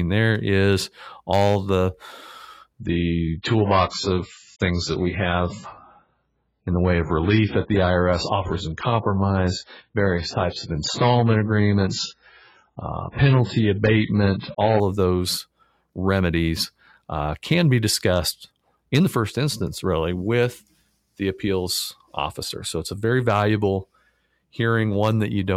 there is all the the toolbox of things that we have in the way of relief at the IRS, offers and compromise, various types of installment agreements, uh, penalty abatement, all of those remedies uh, can be discussed in the first instance, really, with the appeals officer. So it's a very valuable hearing, one that you